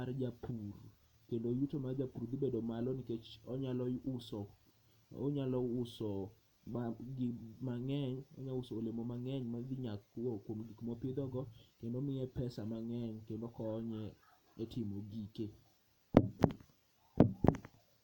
mar japur. Kendo yuto mar japur dhi bedo malo nikech onyalo uso, onyalo uso ba gi mang'eny, onyauso olemo mang'eny ma gi nyakuo kuom gik mopidhogo. Kendo miye pesa mang'eny kendo konye e timo gike.